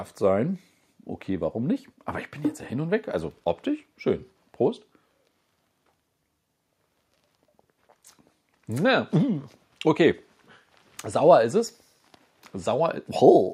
sein, okay, warum nicht? Aber ich bin jetzt ja hin und weg. Also optisch, schön. Prost. Ne. Okay. Sauer ist es. Sauer. Ist, oh.